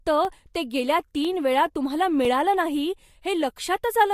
होतं ते गेल्या तीन वेळा तुम्हाला मिळालं नाही, हे लक्षातच आलं